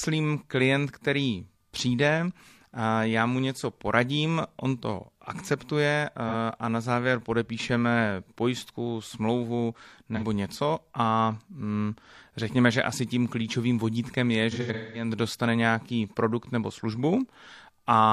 myslím klient, který přijde, já mu něco poradím, on to akceptuje eh, a na závěr podepíšeme pojistku, smlouvu nebo něco a mm, řekněme, že asi tím klíčovým vodítkem je, že klient dostane nějaký produkt nebo službu a